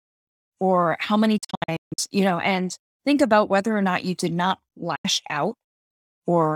Or how many times, you know, and think about whether or not you did not lash out or